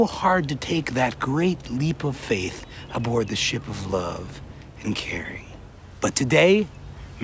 hard to take that great leap of faith aboard the ship of love and caring. But today,